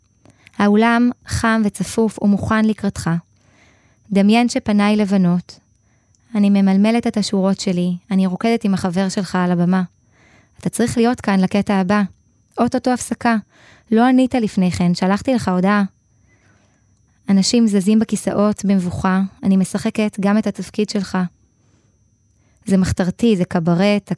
האולם חם וצפוף ומוכן לקראתך. דמיין שפניי לבנות. אני ממלמלת את השורות שלי, אני רוקדת עם החבר שלך על הבמה. אתה צריך להיות כאן לקטע הבא. אוטוטו הפסקה. לא ענית לפני כן, שלחתי לך הודעה. אנשים זזים בכיסאות במבוכה, אני משחקת גם את התפקיד שלך. זה מחתרתי, זה קברט,